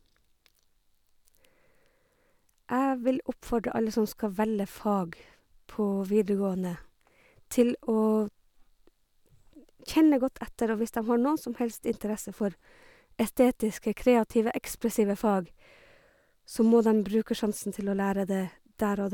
Jeg vil oppfordre alle som skal velge fag på videregående til å kjenne godt etter, og hvis dem har noen som helst interesse for estetiske, kreative, ekspressive fag, så må dem bruke sjansen til å lære det der og